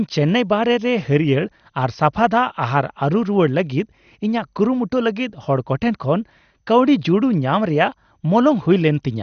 ᱪᱮᱱᱟᱭ ᱵᱟᱦᱨᱮ ᱨᱮ ᱦᱟᱹᱨᱭᱟᱹᱲ ᱟᱨ ᱥᱟᱯᱷᱟ ᱫᱟᱜ ᱟᱦᱟᱨ ᱟᱨᱩ ᱨᱩᱣᱟᱹᱲ ᱞᱟᱹᱜᱤᱫ ᱤᱧᱟᱹᱜ ᱠᱩᱨᱩᱢᱩᱴᱩ ᱞᱟᱹᱜᱤᱫ ᱦᱚᱲ ᱠᱚ ᱴᱷᱮᱱ ᱠᱷᱚᱱ ᱠᱟᱹᱣᱰᱤ ᱡᱩᱲᱩ ᱧᱟᱢ ᱨᱮᱭᱟᱜ ᱢᱚᱞᱚᱝ ᱦᱩᱭᱞᱮᱱ ᱛᱤᱧᱟᱹ